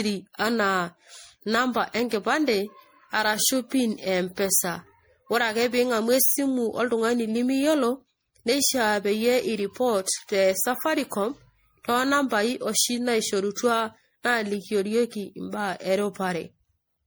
enaa namba enkipande arashu PIN e M-PESA. Ore ake ping'amu esimu oltung'ani limiyiolo, neishaa peyie iripot te safaricom tonambai oshi naishorutua nalikiorieki imbaa eropare.